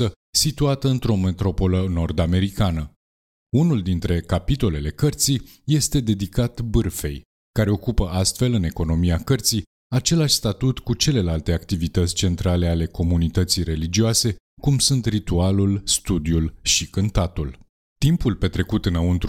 situată într-o metropolă nord-americană. Unul dintre capitolele cărții este dedicat bârfei, care ocupă astfel în economia cărții același statut cu celelalte activități centrale ale comunității religioase, cum sunt ritualul, studiul și cântatul. Timpul petrecut înăuntrul